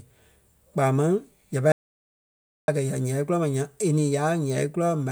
Kpaa máŋ ya pai a kɛ̀ ya ǹyâi kula nyaŋ e ní ya ǹyai kula m̀á